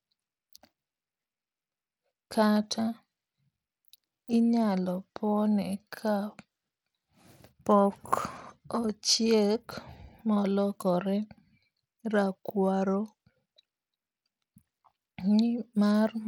Kata inyalo pone ka pok ochiek molokore rakwaru nimar